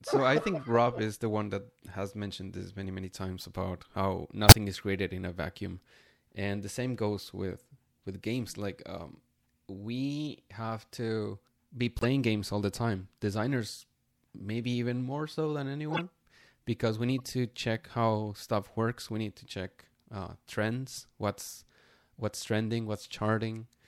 so I think Rob is the one that has mentioned this many, many times about how nothing is created in a vacuum, and the same goes with with games. Like, um, we have to be playing games all the time. Designers, maybe even more so than anyone, because we need to check how stuff works. We need to check uh, trends. What's what's trending? What's charting?